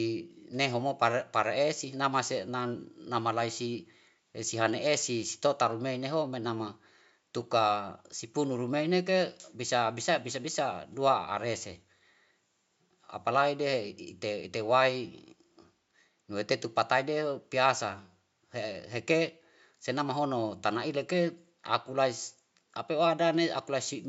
ne homo pare esi nama se nama lai si esi hana esi sito taru mei neho menama tuka sipunu rumei neke bisa dua arese. Apalaide ite wai nue tetu patai de piasa heke senama hono tana ileke aku lai apeu adane aku lai si